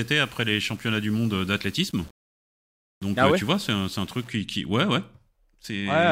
été après les championnats du monde d'athlétisme. Donc, ah euh, tu vois, c'est un, truc qui, Ouais, ouais. Ouais, alors